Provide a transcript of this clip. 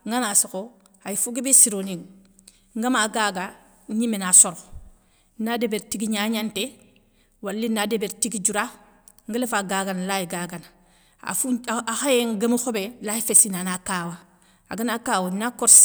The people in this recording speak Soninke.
gana sokho ay fo guébé sironinŋa ngama gaga, gnimé na soro, na débéri tigue gnagnanté, wali na débéri tigue dioura, ngui léfa gagana lay gagana, a foun akhayéŋa guémi khobé lay féssini ana kawa agana kawa na korssi